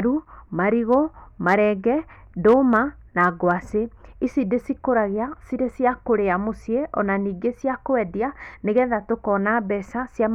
marigũ, marenge, nduma na ngwacĩ. Ici ndĩcikũragia ci rĩ cia kũrĩa mũciĩ o na ningĩ cia kũendia nĩgetha tũkona mbeca cia